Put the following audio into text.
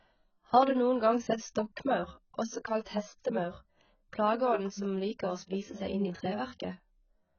Har du noen gang sett stokkmaur, også kalt hestemaur, plageånden som liker å spise seg inn i treverket?